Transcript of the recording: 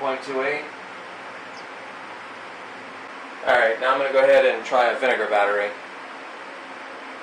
3.28. All right, now I'm going to go ahead and try a vinegar battery.